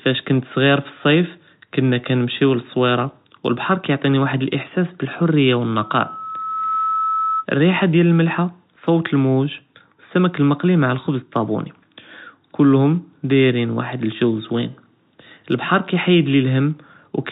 פאש כנת צּע׳יר פִלצִּיף כֻּנָא כּנמשיו לצּווירה ו לְבְּחַר כִּיעְטִינִי וָחְד לאחְסאס בִּלְחֻרִיַה ו לנקָאא, לרִיחָה דיאל למלחה, צוּת לְמוּג׳, סְמֶכּ למקְלִי מעא לכְּבְּז טאבּוּנָה כֻּלְהוּם דָאִירִין וָחְד לג׳ו זווִין לְבְּחַר כַּאִיחַיֶדלִי להם ו